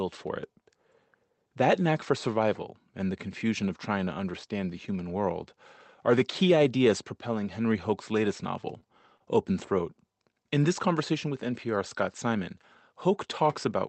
built for it. That knack for survival and the confusion of trying to understand the human world are the key ideas propelling Henry Hoke's latest novel, Open Throat, in this conversation with NPR's Scott Simon, Hoke talks about